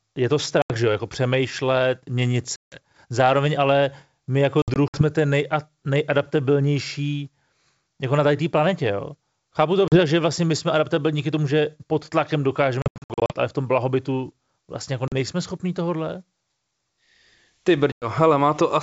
je to strach, že jo, jako přemýšlet, měnit Zároveň ale my jako druh jsme ten nej, nejadaptabilnější jako na té planetě, jo. Chápu dobře, že vlastně my jsme adaptabilní k tomu, že pod tlakem dokážeme fungovat, ale v tom blahobytu vlastně jako nejsme schopní tohohle. Ty brďo, hele, má to